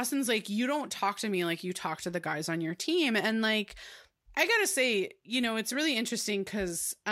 Dawson's like, you don't talk to me like you talk to the guys on your team. And like, I gotta say, you know, it's really interesting because